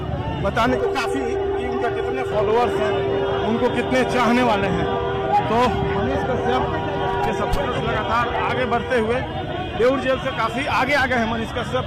बताने को काफ़ी कि उनका कितने फॉलोअर्स हैं उनको कितने चाहने वाले हैं तो मनीष कश्यप के सपोर्टर्स लगातार आगे बढ़ते हुए देऊर जेल से काफ़ी आगे आ गए हैं मनीष कश्यप